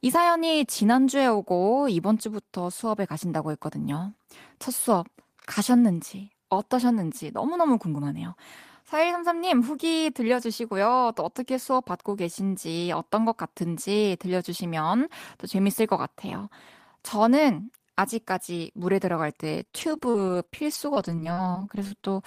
이 사연이 지난주에 오고 이번 주부터 수업에 가신다고 했거든요. 첫 수업 가셨는지 어떠셨는지 너무너무 궁금하네요. 4133님 후기 들려주시고요. 또 어떻게 수업 받고 계신지 어떤 것 같은지 들려주시면 또 재밌을 것 같아요. 저는 아직까지 물에 들어갈 때 튜브 필수거든요. 그래서 또